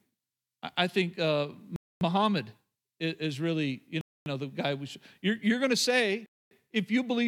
I think uh, Muhammad is, is really you know the guy we should. You're, you're going to say if you believe